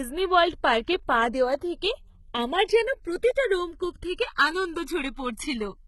Disney World পার্কে পা দেওয়া থেকে আমার যেন প্রতিটা রোমকূপ থেকে আনন্দ ঝরে পড়ছিল।